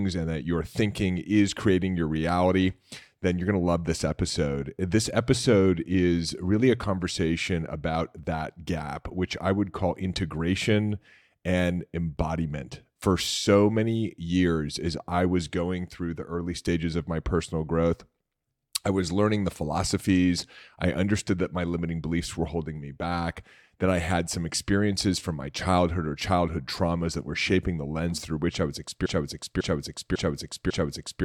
and that your thinking is creating your reality, then you're going to love this episode. This episode is really a conversation about that gap, which I would call integration and embodiment. For so many years, as I was going through the early stages of my personal growth, I was learning the philosophies. I understood that my limiting beliefs were holding me back that I had some experiences from my childhood or childhood traumas that were shaping the lens through which I was experiencing was